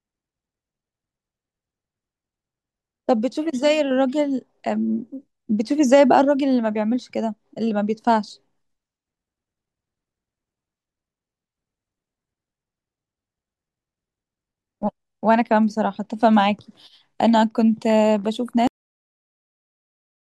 طب بتشوفي ازاي الراجل أم، بتشوفي ازاي بقى الراجل اللي ما بيعملش كده اللي ما بيدفعش و- وانا كمان بصراحة اتفق معاكي انا كنت آه، بشوف ناس